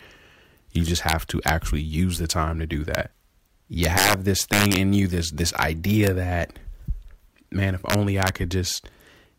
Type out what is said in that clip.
You just have to actually use the time to do that. You have this thing in you, this this idea that, man, if only I could just